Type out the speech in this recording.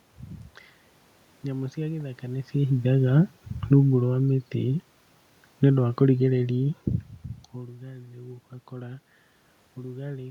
nyamũ cia gĩthaka nĩciĩhithaga rungu rwa mĩtĩ nĩũndũ wa kũrigĩrĩria ũrugarĩ rĩu ũgakora ũrugarĩ